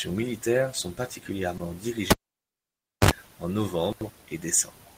militaires sont particulièrement dirigées en novembre et décembre.